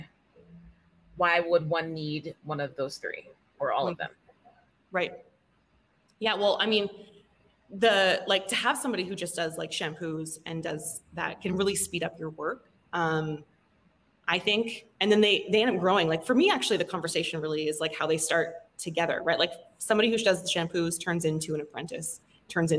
why would one need one of those three or all right. of them? Right. Yeah. Well, I mean, the like to have somebody who just does like shampoos and does that can really speed up your work. Um, I think, and then they they end up growing. Like for me, actually, the conversation really is like how they start together, right? Like somebody who does the shampoos turns into an apprentice, turns